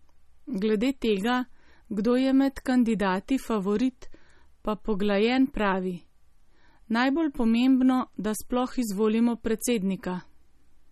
Glede tega, kdo je med kandidati favorit pa Poglajen pravi: "Najbolj pomembno, da sploh izvolimo predsednika.